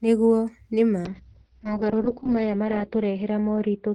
Nĩguo, nĩ ma. Mogarũrũku maya maratũrehera moritũ